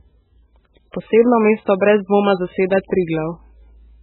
Posebno mesto brez dvoma zaseda Triglav.